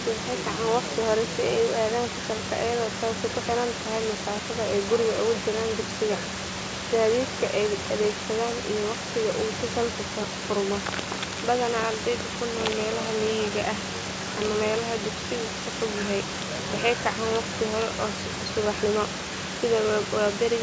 waxee ka can waqti hore si ee u adhan fasalka iyada oo tasi ku xirantahay masafaada ee guriga ugu jiran, gadidka ee adhesadan iyo waqtiga u furmo badana ardeyda kunol melaha miga ama melaha dugsigu kafogyahay, waxee kacan